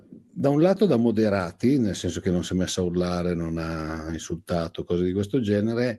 da un lato da moderati, nel senso che non si è messo a urlare, non ha insultato, cose di questo genere,